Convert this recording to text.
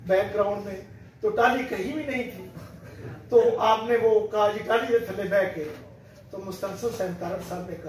background में तो टाली कहीं भी नहीं थी तो आपने वो कहा जी टाली के थले बह के तो मुस्तनसर सैम साहब ने